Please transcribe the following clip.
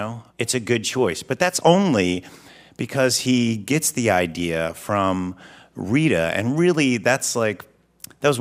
It's a good choice, but that's only because he gets the idea from Rita. And really, that's like, that was